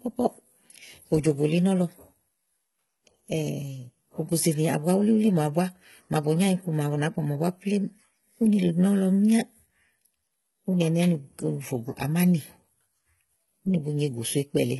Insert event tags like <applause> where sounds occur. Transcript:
òjòbo lìi nɔ̀lɔ <hesitation> ògòzè nábua wúlíwúlí màawu bùá màa bo nyo ányi ku màawu nàbua màawu búá plém úni lii nɔlɔ míá, úni ɛnɛ́ bu fó gu amání úni bu nyo égù so ikpɛ lèe